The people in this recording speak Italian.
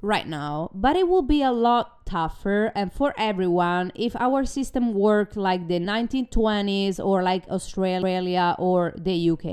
right now, but it would be a lot tougher and for everyone if our system worked like the 1920s or like Australia or the UK.